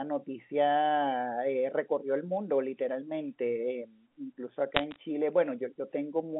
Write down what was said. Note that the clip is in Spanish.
noticia eh, recorrió el mundo literalmente, eh, incluso acá en Chile. Bueno, yo, yo tengo